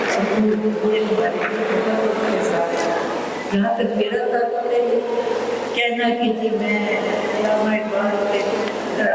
पूरे हमारे यहाँ तक मेरा ताल्लुक नहीं कहना कि जी मैं